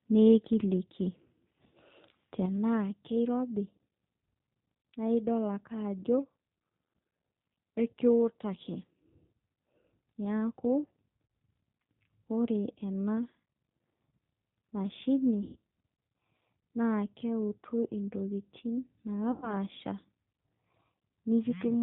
naa kiliki tenaa kirobi naa idol ake ajo ekiutaki neeku ore ena masahini naa keutu ntokitin naapaasha niktumoki